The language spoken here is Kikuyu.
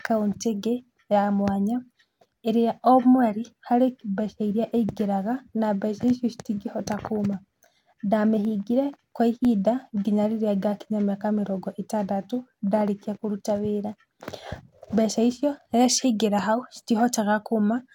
akaunti ĩngĩ ya mwanya, ĩrĩa o mweri harĩ mbeca irĩa ĩingĩraga na mbeca ici citingĩhota kuuma, ndamĩhingire kwa ihinda nginya rĩrĩa ngakinyia mĩaka mĩrongo itandatũ ndarĩkia kũruta wĩra. Mbeca icio rĩrĩa ciaingĩra hau, citihotaga kuuma